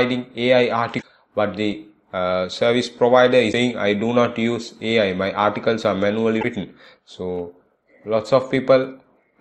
ai articles but the uh, service provider saying i do not use ai my articles are manually written so lots of people